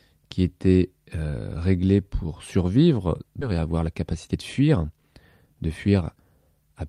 qui était euh, réglé pour survivre dans et avoir la capacité de fuir, de fuir à